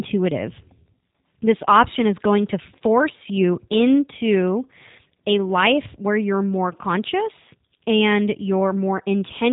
intuitive. This option is going to force you into a life where you're more conscious and you're more intentional